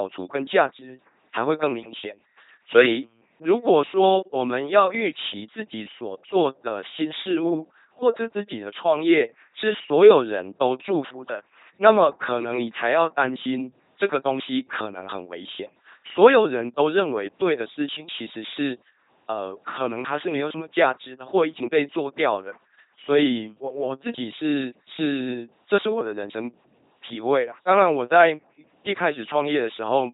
处跟价值才会更明显。所以，如果说我们要预期自己所做的新事物，或者自己的创业是所有人都祝福的，那么可能你才要担心这个东西可能很危险。所有人都认为对的事情，其实是呃，可能它是没有什么价值的，或已经被做掉的。所以，我我自己是是，这是我的人生体会了。当然，我在一开始创业的时候，